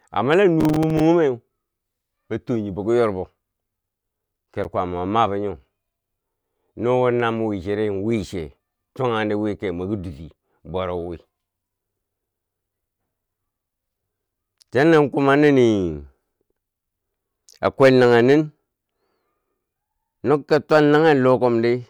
amma la nuwe wumom wumeu ban to nyi biki yorbwo ker kwaama ro mabo nyo, no wo nam wi cheri inwiche chokanghan de wike mwe ki dwiti bwaro wi can nan kuma nini a kwelnaghe nin, noka twal naghe lohkumdi